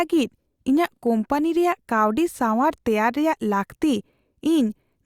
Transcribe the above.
ᱞᱟᱹᱜᱤᱫ ᱤᱧᱟᱹᱜ ᱠᱚᱢᱯᱟᱱᱤ ᱨᱮᱭᱟᱜ ᱠᱟᱹᱣᱰᱤ ᱥᱟᱣᱟᱨ ᱛᱮᱭᱟᱨ ᱨᱮᱭᱟᱜ ᱞᱟᱹᱠᱛᱤ ᱤᱧ